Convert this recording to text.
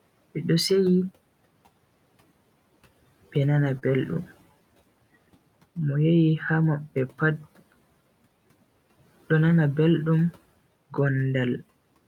be do seyi be nana beldum. Mo yehi ha mabbe pat do nana beldum gondal